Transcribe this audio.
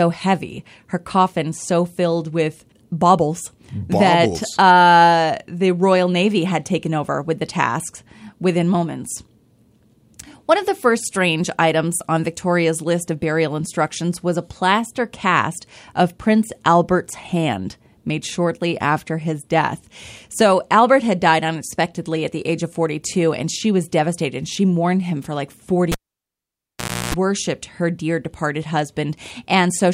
heavy, her coffin so filled with baubles. Bobbles. that uh, the Royal Navy had taken over with the tasks within moments. One of the first strange items on Victoria's list of burial instructions was a plaster cast of Prince Albert's hand made shortly after his death. So, Albert had died unexpectedly at the age of 42, and she was devastated. She mourned him for like 40 worshiped her dear departed husband, and so